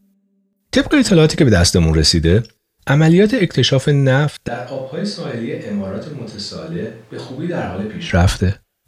طبق اطلاعاتی که به دستمون رسیده عملیات اکتشاف نفت در آبهای ساحلی امارات متصالح به خوبی در حال پیشرفته